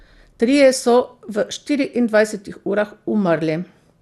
Trije so v štiriindvajsetih urah umrli.